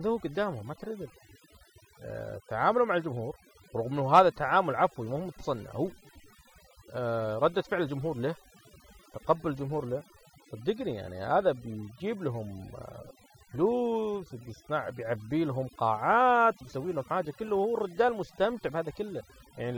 هو قدامه ما تريدل أه تعامله مع الجمهور رغم انه هذا تعامل عفوي مو متصنع هو أه ردة فعل الجمهور له تقبل الجمهور له صدقني يعني هذا بيجيب لهم آه، فلوس بيصنع بيعبي لهم قاعات بيسوي لهم حاجه كله هو الرجال مستمتع بهذا كله يعني